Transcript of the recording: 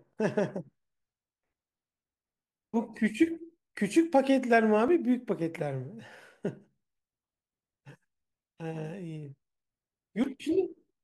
Bu küçük küçük paketler mi abi? Büyük paketler mi? He, iyi. Yurt dışında,